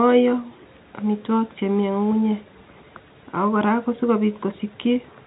amitwogik chemi eng ngungunyek, ako kora kosikobiit kosikyi